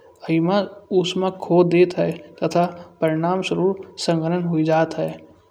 वइ मा उष्मा खोह डेट है। तथा परिणाम स्वरूप संकलन हुई जात है।